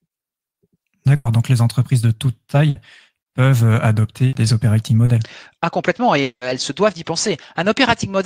D'accord, donc les entreprises de toute taille peuvent euh, adopter des operating models. Ah, complètement, et elles se doivent d'y penser. Un operating model